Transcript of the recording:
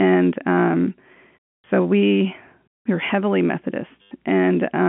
and um, so we we were heavily Methodist, and